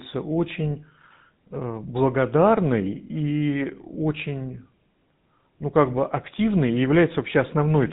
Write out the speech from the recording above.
очень благодарной и очень ну, как бы активной и является вообще основной